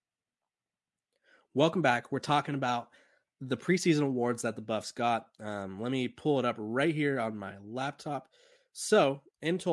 Welcome back. We're talking about the preseason awards that the Buffs got. Um, let me pull it up right here on my laptop. So in